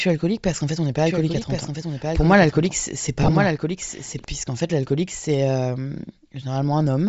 suis alcoolique parce qu'en fait, on n'est pas alcoolique à 30 ans. Pour moi, l'alcoolique, c'est pas moi. Puisqu'en fait, l'alcoolique, c'est euh, généralement un homme